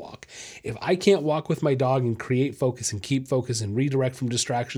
walk. If I can't walk with my dog and create focus and keep focus and redirect from distractions